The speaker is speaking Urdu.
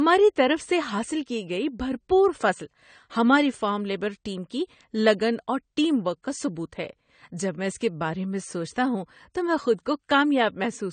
ہماری طرف سے حاصل کی گئی بھرپور فصل ہماری فارم لیبر ٹیم کی لگن اور ٹیم ورک کا ثبوت ہے۔ جب میں اس کے بارے میں سوچتا ہوں تو میں خود کو کامیاب محسوس